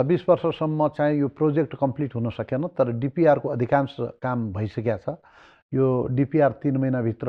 छब्बिस वर्षसम्म चाहिँ यो प्रोजेक्ट कम्प्लिट हुन सकेन तर डिपिआरको अधिकांश काम भइसकेको छ यो डिपिआर तिन महिनाभित्र